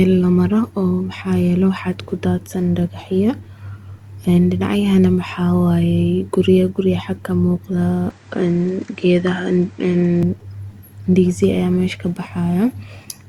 mal lamarayo waxa yale wax ku dadsan dagahaya, aa dinacyahana maxa waya guriya xaga ka muqda gadaha indisaha aya masha ka muqdan wax ka sobahayo